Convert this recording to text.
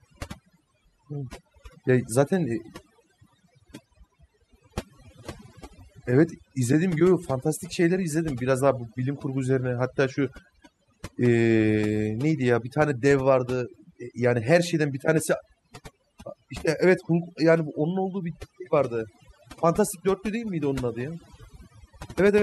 Evet. Ya zaten e, evet izledim. Yo, yo, fantastik şeyleri izledim. Biraz daha bu bilim kurgu üzerine. Hatta şu e, neydi ya bir tane dev vardı. E, yani her şeyden bir tanesi işte evet Hulk yani bu- onun olduğu bir şey vardı. Fantastik Dörtlü değil miydi onun adı ya? Evet